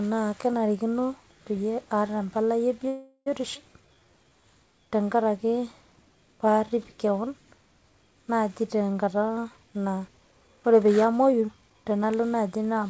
naa kenarikino peyie aata empalai ebiotisho, tenkaraki parrip keon, naji tenkata naa ore peyie amoyu, tenalo naji